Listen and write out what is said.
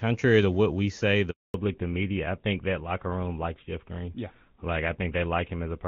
contrary to what we say, the public, the media, I think that locker room likes Jeff Green. Yeah. Like I think they like him as a per-